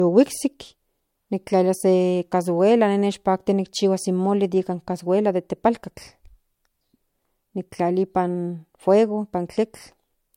huiksik ye niktlalilia se casguela ine nishpakti achihuas in moli de casguela de paltlak tiktlalia nipa in fuego nipan tletl